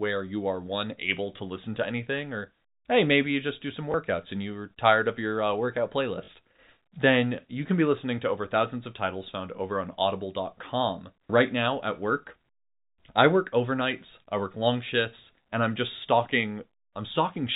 where you are one able to listen to anything or hey, maybe you just do some workouts and you're tired of your uh, workout playlist, then you can be listening to over thousands of titles found over on audible.com. Right now at work, I work overnights, I work long shifts, and I'm just stocking I'm stocking